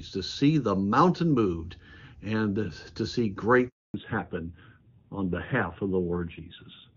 to see the mountain moved and to see great things happen on behalf of the Lord Jesus.